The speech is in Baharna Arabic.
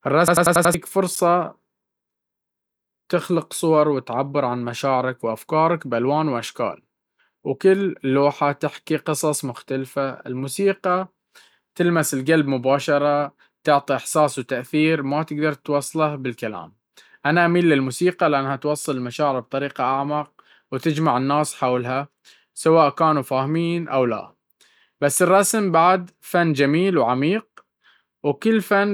الرسم يعطيك فرصة تخلق صور وتعبّر عن مشاعرك وأفكارك بألوان وأشكال، وكل لوحة تحكي قصة مختلفة. الموسيقى تلمس القلب مباشرة، تعطي إحساس وتأثير ما تقدر توصله بالكلام. أنا أميل للموسيقى، لأنها توصل للمشاعر بطريقة أعمق، وتجمع الناس حولها، سواء كانوا فاهمين أو لا. بس الرسم بعد فن جميل وعميق، وكل فن